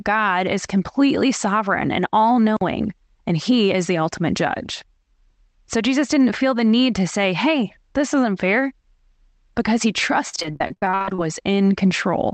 God is completely sovereign and all knowing, and he is the ultimate judge. So Jesus didn't feel the need to say, hey, this isn't fair, because he trusted that God was in control.